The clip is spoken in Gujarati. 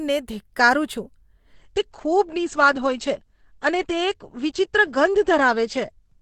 ધિક્કારું છું. તે ખૂબ નિસ્વાદ હોય છે અને તે એક વિચિત્ર ગંધ ધરાવે છે.